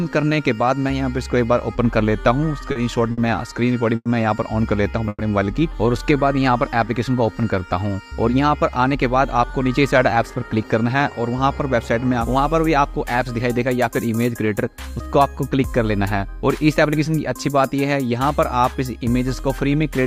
करने के बाद मैं यहाँ पर इसको एक बार ओपन कर लेता हूँ स्क्रीन शॉट में स्क्रीन रिकॉर्डिंग में यहाँ पर ऑन कर लेता हूँ अपने मोबाइल की और उसके बाद यहाँ पर एप्लीकेशन को ओपन करता हूँ और यहाँ पर आने के बाद आपको नीचे साइड एप्स पर क्लिक करना है और वहाँ पर वेबसाइट में वहाँ पर भी आपको एप्स दिखाई देगा या फिर इमेज क्रिएटर उसको आपको क्लिक कर लेना है और इस इस एप्लीकेशन की अच्छी बात यह है यहाँ पर आप इस इमेजेस को फ्री में क्रिएट